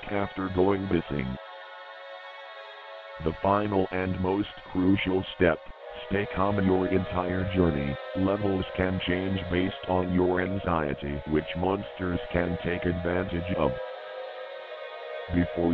after going missing. The final and most crucial step, stay calm your entire journey. Levels can change based on your anxiety which monsters can take advantage of. Before